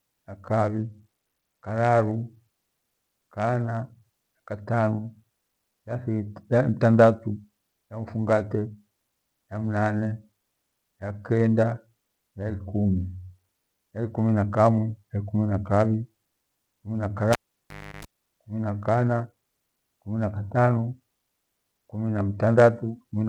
kyakabhi, kyakararu, kana, kutanu, kathi- kamtandatu, mfungate, ka mnane, kya kenda kya ikumi kyaikumi na kamwi, ikumi na kabhi ikumni na kararu, ikumi na kana, ikumi na katanu, ikumi na mtandalu, ikumi